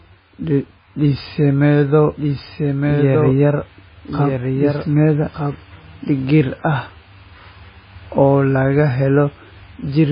qaab-dhismeedyo yaryar, qaab-dhismeed digir ah oo laga helo